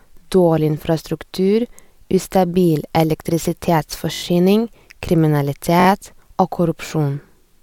dårlig infrastruktur, ustabil elektrisitetsforsyning, kriminalitet og korrupsjon.